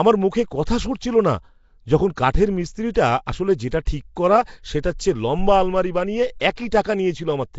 আমার মুখে কথা সরছিল না যখন কাঠের মিস্ত্রিটা আসলে যেটা ঠিক করা সেটার চেয়ে লম্বা আলমারি বানিয়ে একই টাকা নিয়েছিল আমার